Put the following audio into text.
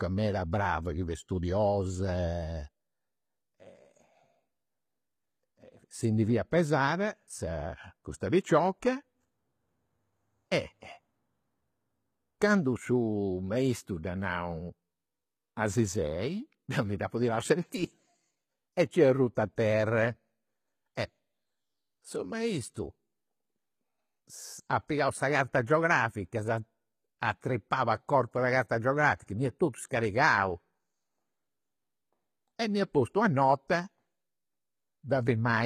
meda brava, chi fiat studiosa e si ndi fiat pesada, custa picioca, e candu su maistu dda nau a si sei, deu dd'apu tirau sa cadira e nc'est arruta a terra. Su maistu at pigau sa carta geografica s'at atripau a corpus de carta geografica, m'iat totu scarigau. E m'iat postu una nota de firmai